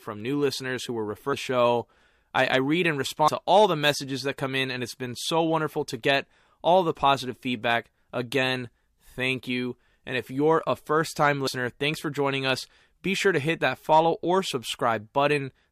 from new listeners who were referred the show. I, I read and respond to all the messages that come in, and it's been so wonderful to get all the positive feedback. Again, thank you. And if you're a first time listener, thanks for joining us. Be sure to hit that follow or subscribe button